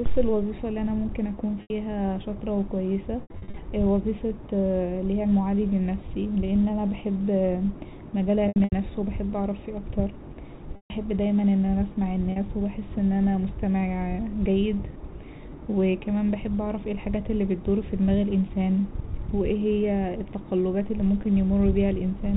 بحس الوظيفة اللي انا ممكن أكون فيها شاطرة وكويسة وظيفة اللي هي المعالج النفسي لأن أنا بحب مجال علم النفس وبحب أعرف فيه أكتر وبحب دايما إن أنا أسمع الناس وبحس إن أنا مستمع جيد وكمان بحب أعرف إيه الحاجات اللي بتدور في دماغ الإنسان وايه هي التقلبات اللي ممكن يمر بيها الإنسان.